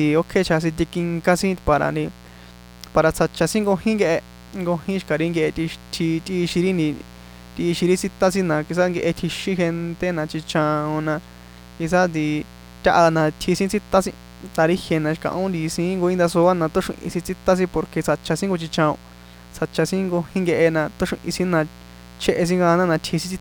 ókjé chjasin tikinká sin para nti para tsjacha sin nkojin nkehe nkojin xi̱ka ri nkehe tix tji tꞌixin ri tꞌixin ri tsítan sin na quizá nkehe tjixin gente na chichaon na quizá nti taha na tji sin tsítan sin ta ri jie na xi̱kahón siín nkojin ndasoa na tóxrihi̱n tsítan sin porque tsjacha sin jnko chichaon tsjacha sin nkojin nkehe na tóxrihin sin na chjéhe sin gana na tji sin